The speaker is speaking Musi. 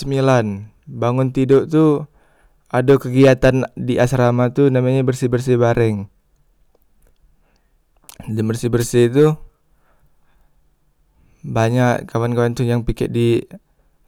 sembilan, bangun tido tu ade kegiatan di asrama tu namenye berseh- berseh bareng dem berseh- berseh tu banyak kawan- kawan yang piket tu